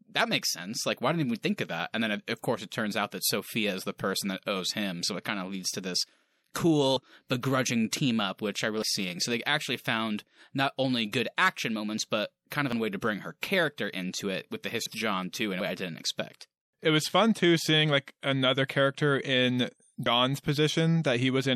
that makes sense like why didn't we think of that and then of course it turns out that Sophia is the person that owes him so it kind of leads to this cool begrudging team up which I really seeing so they actually found not only good action moments but kind of way to bring her character into it with the history with John too in a way I didn't expect it was fun too seeing like another character in John's position that he was in